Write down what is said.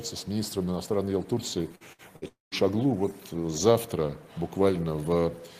с министром иностранных дел Турции э, Чевушаглу вот завтра, буквально в,